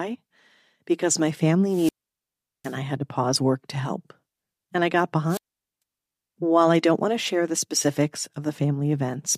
Because my family I had to pause work to help. And I got behind. While I don't want to share the specifics of the family events